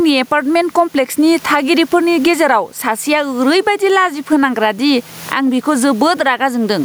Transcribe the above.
Apartment कम्प्लेक्सनि थागिरिफोरनि गेजेराव सासेया ओरैबायदि लाजिफोनांग्रा दि आं बिखौ जोबोद रागा जोंदों!